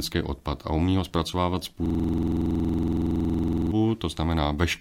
odpad a umí ho zpracovávat způsobem, obdobu, to znamená